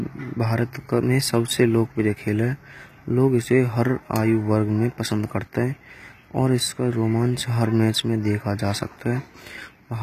भारत में सबसे लोकप्रिय खेल है। लोग इसे हर आयु वर्ग में पसंद करते हैं। और इसका रोमांस हर मैच में देखा जा सकता है।